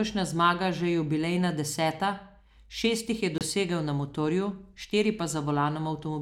letošnja zmaga že jubilejna deseta, šest jih je dosegel na motorju, štiri pa za volanom